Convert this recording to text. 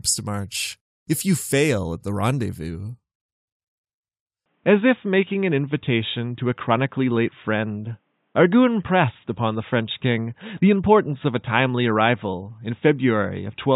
to march if you fail at the rendezvous. As if making an invitation to a chronically late friend, Argun pressed upon the French king the importance of a timely arrival in February of